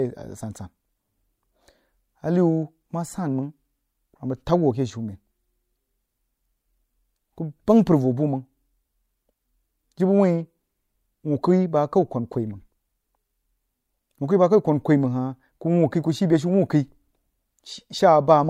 asan-san hah wuh mah san mang kuruman rig tag wuh ake shurunen jibə uhun uluh kəi bəg akaw kwoh kwoi mang uluh koi bəg akaw kwan kwoi mang hah kuh shii shaa bawang